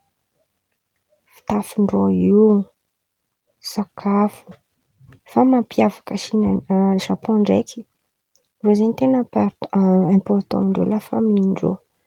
fitafindreo io, sakafo, fa mampiavaka Sin̈y- Japon ndraiky irô zen̈y ten̈a impôrtò amindreo lafamindreo,